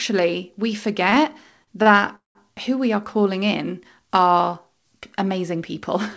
actually, we forget that who we are calling in are amazing people,